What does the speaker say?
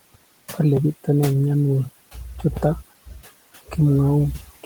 Ole pitune mionwek chutok ko kimwau